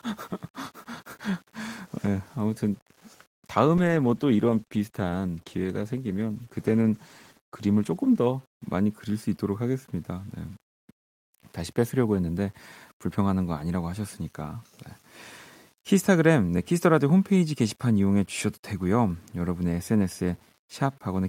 네, 아무튼 다음에 뭐 또 이런 비슷한 기회가 생기면 그때는 그림을 조금 더 많이 그릴 수 있도록 하겠습니다. 네. 다시 뺏으려고 했는데 불평하는 거 아니라고 하셨으니까. 네. 키스타그램, 네, 키스터라디오 홈페이지 게시판 이용해 주셔도 되고요. 여러분의 SNS에 샵 박원의